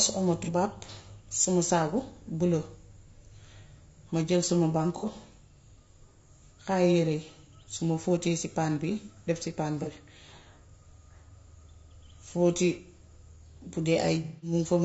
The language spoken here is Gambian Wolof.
omo tubaab, sama saabu bulo, ma jël suma bànko xayri. Su ma footee si paan bi def ci paan bële fóoti. Bu dee ay la foog nga